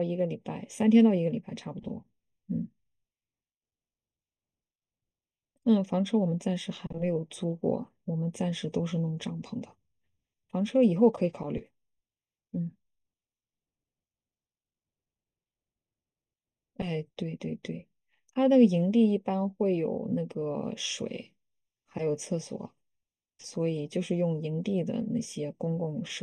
一个礼拜，三天到一个礼拜差不多。嗯嗯，房车我们暂时还没有租过，我们暂时都是弄帐篷的。房车以后可以考虑。嗯，哎，对对对，它那个营地一般会有那个水，还有厕所，所以就是用营地的那些公共设